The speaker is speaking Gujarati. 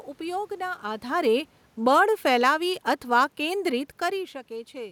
ઉપયોગના આધારે બળ ફેલાવી અથવા કેન્દ્રિત કરી શકે છે.